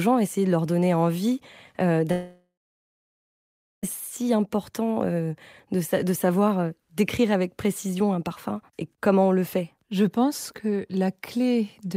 gens, essayer de leur donner envie euh, si important euh, de, savoir euh, décrire avec précision un parfum et comment on le fait Je pense que la clé de